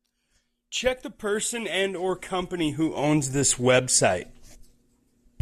Check the person and/or company who owns this website.